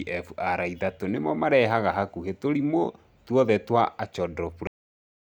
FGFR3 nĩmo marehaga hakuhĩ tũrimũ tuothe twa achondroplasia.